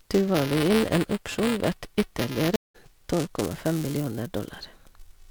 Tuvalu inn en opsjon verdt ytterligere 12,5 millioner dollar.